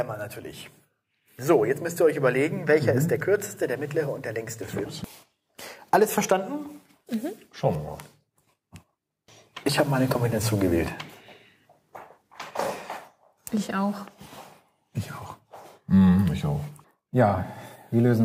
Lämmer natürlich. So, jetzt müsst ihr euch überlegen, welcher mhm. ist der kürzeste, der mittlere und der längste Film. Alles verstanden? Mhm. Schauen wir mal. Ich habe meine Kombination gewählt. Ich auch. Ich auch. Mhm, ich auch. Ja, wie lösen